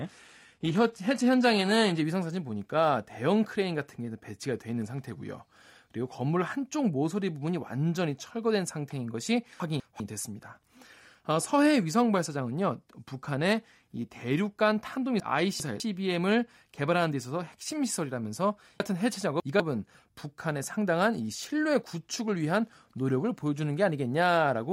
예. 이 해체 현장에는 이제 위성 사진 보니까 대형 크레인 같은 게 배치가 돼 있는 상태고요. 그리고 건물 한쪽 모서리 부분이 완전히 철거된 상태인 것이 확인이 됐습니다. 어, 서해 위성 발사장은요 북한의 이 대륙간 탄도미사일 ICBM을 개발하는 데 있어서 핵심 시설이라면서 이 같은 해체 작업은 북한의 상당한 이 신뢰 구축을 위한 노력을 보여주는 게 아니겠냐라고